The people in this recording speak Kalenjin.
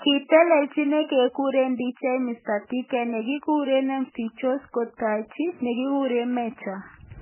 kitelejin nekikure Dj Mr .T ak nekikure MC Jose kotajei nekikure Mejja.